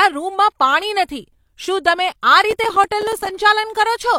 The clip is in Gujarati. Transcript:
રૂમમાં પાણી નથી! શું તમે આ રીતે હોટલનું સંચાલન કરો છો?